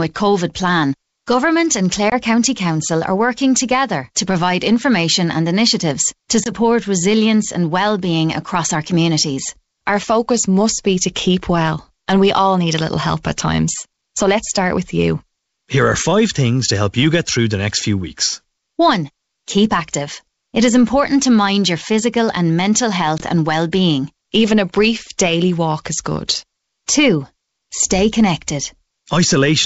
with COVID plan, Government and Clare County Council are working together to provide information and initiatives to support resilience and well-being across our communities. Our focus must be to keep well, and we all need a little help at times. So let's start with you. Here are five things to help you get through the next few weeks. 1. Keep active. It is important to mind your physical and mental health and well-being. Even a brief daily walk is good. 2. Stay connected. Isolation